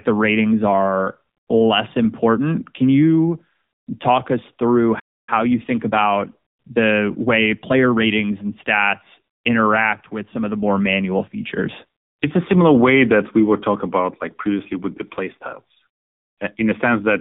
the ratings are less important. Can you talk us through how you think about the way player ratings and stats interact with some of the more manual features? It's a similar way that we were talking about like previously with the play styles, uh, in the sense that